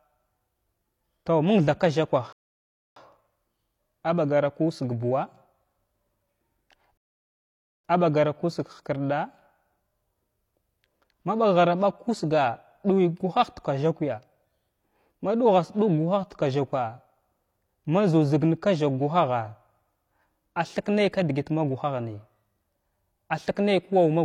tow məng tha kwazakwaha aɓagara ku usga buuwa aɓagara kuusga hkirɗa, maɓagharaɓag kuusga ɗuwəy ka gulah da kwazukya ma ɗughar ɗug ka gulah da kwazukwa ma zuʒəgna kwazakwa ka guhgha athiknay kadəgət, ma guhahnay athiknay ku awma